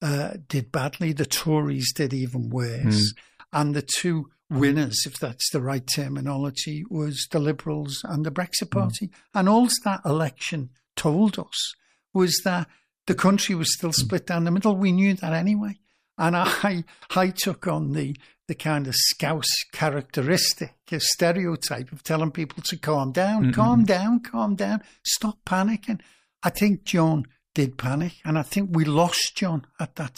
uh, did badly. The Tories did even worse. Mm. And the two winners, if that's the right terminology, was the Liberals and the Brexit hmm. Party. Mm. And all that election told us was that the country was still hmm. split down the middle. We knew that anyway. And I, I took on the, the kind of scouse characteristic, a stereotype of telling people to calm down, mm calm down, calm down, stop panicking. I think, John, did panic. And I think we lost John at that